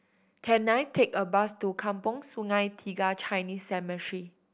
can I take a bus to Kampong Sungai Tiga Chinese Cemetery